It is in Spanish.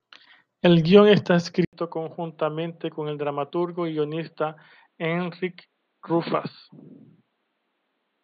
El guion está escrito conjuntamente con el dramaturgo y guionista Enric Rufas.